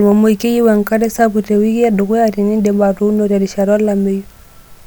Olmomoi:Keyieu enkare sapuk teweiki edukuya tenindip atuuno terishata olameyu.